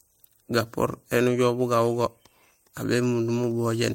Gapoor éni ujoow bu gawu go aw bémundum ubojéén